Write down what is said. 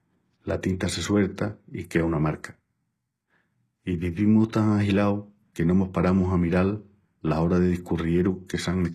la tinta se suelta i quea una marca. I vivimus tan ahilaus que no mos paramus a miral las oras de discurrieru que s'án